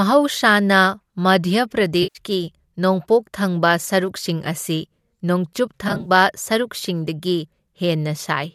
ꯃꯍꯧꯁꯥꯅ ꯃꯙ꯭ꯌ ꯄ꯭ꯔꯗꯦꯁꯀꯤ ꯅꯣꯡꯄꯣꯛ ꯊꯪꯕ ꯁꯔꯨꯛꯁꯤꯡ ꯑꯁꯤ ꯅꯣꯡꯆꯨꯞ ꯊꯪꯕ ꯁꯔꯨꯛꯁꯤꯡꯗꯒꯤ ꯍꯦꯟꯅ ꯁꯥꯏ꯫